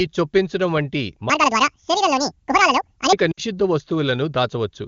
చొప్పించడం వంటి మార్గాల ద్వారా శరీరంలోని కుహరాలలో అనేక నిషిద్ధ వస్తువులను దాచవచ్చు.